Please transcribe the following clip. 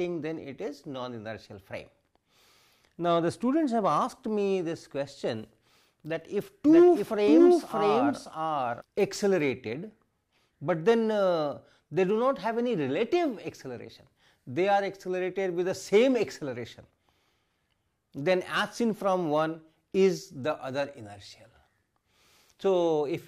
then it is non-inertial frame. Now, the students have asked me this question that if two frames are accelerated, but then uh, they do not have any relative acceleration they are accelerated with the same acceleration, then as seen from one is the other inertial. So, if